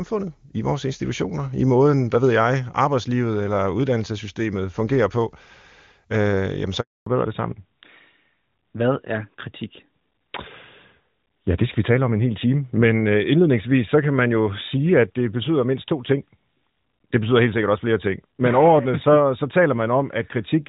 samfundet, i vores institutioner, i måden, hvad ved jeg, arbejdslivet eller uddannelsessystemet fungerer på, øh, jamen så forbedre det sammen. Hvad er kritik? Ja, det skal vi tale om en hel time, men øh, indledningsvis så kan man jo sige, at det betyder mindst to ting. Det betyder helt sikkert også flere ting. Men overordnet, så, så taler man om, at kritik